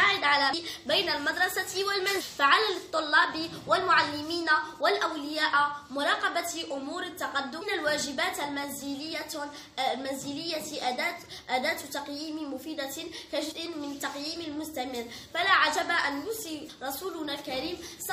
تساعد على بين المدرسة والمنزل فعلى الطلاب والمعلمين والأولياء مراقبة أمور التقدم إن الواجبات المنزلية المنزلية أداة أداة تقييم مفيدة كجزء من تقييم المستمع منه فلا عجب أن نسي رسولنا الكريم